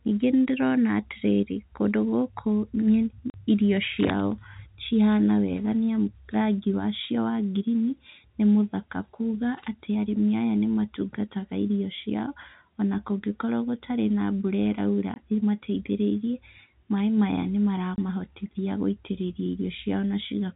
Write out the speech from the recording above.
Ningĩ nĩndĩrona atĩrĩrĩ, kũndũ gũkũ nyeni irio ciao cihana wega nĩamu rangi wacio wa ngirini nĩmũthaka, kuga atĩ arĩmi aya nĩmatungataga irio ciao, ona kũngĩkorwo gũtarĩ na mbura ĩraura ĩmateithĩrĩirie, maĩ maya nĩmaramahotithia gũitĩrĩria irio ciao na cigakũra